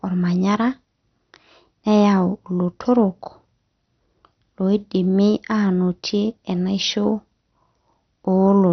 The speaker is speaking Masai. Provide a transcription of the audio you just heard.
olmanyara neyaau ilotorok oidimi aanotie enaosho